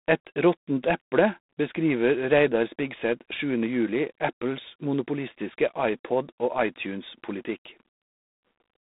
"Et råttent eple" beskriver Reidar Spigseth 7. juli Apples monopolistiske iPod- og iTunes-politikk.